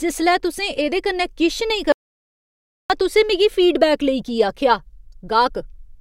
जिसलै तुसें एह्दे कन्नै किश नेईं तां तुसें मिगी फीडबैक लेई की आखेआ? गाह्क